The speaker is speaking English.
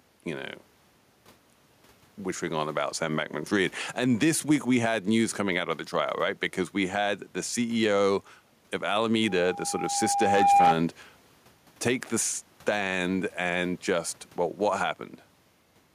you know, whispering on about Sam Bankman Fried. And this week we had news coming out of the trial, right? Because we had the CEO of Alameda, the sort of sister hedge fund, take the stand and just, well, what happened?